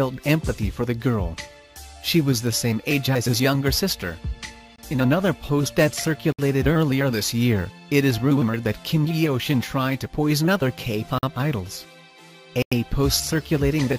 empathy for the girl. She was the same age as his younger sister. In another post that circulated earlier this year, it is rumored that Kim Yeoshin tried to poison other K-pop idols. A post circulating that